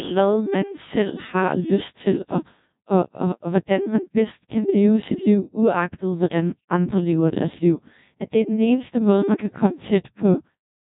hvad man selv har lyst til, og, og, og, og hvordan man bedst kan leve sit liv, uagtet hvordan andre lever deres liv. At det er den eneste måde, man kan komme tæt på